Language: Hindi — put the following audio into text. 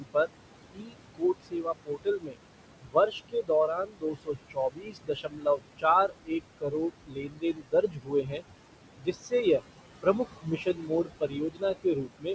पर, ई कोर्ट सेवा पोर्टल में वर्ष के दौरान दो सौ चौबीस दशमलव चार एक करोड़ लेन देन दर्ज हुए हैं, जिससे यह प्रमुख मिशन मोड परियोजना के रूप में उभरा